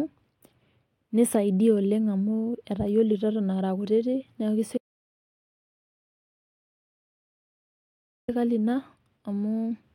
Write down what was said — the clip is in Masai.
nisaidia oleng amu, etayiolito eton ah kutiti nesioki sirkali ina amu,